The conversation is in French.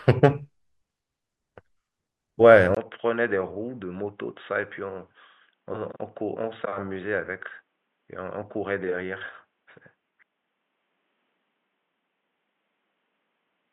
ouais, on prenait des roues de moto, tout ça, et puis on, On, on, cou- on s'amusait avec et on, on courait derrière.